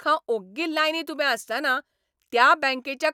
हांव ओग्गी लायनींत उबें आसतना त्या बँकेच्या